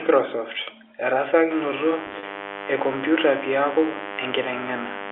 Microsoft:Erasakinoto ekomputa piaku enkitengena.